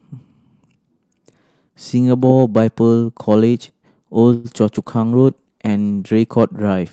Singapore Bible College Old Choa Chu Kang Road and Draycott Drive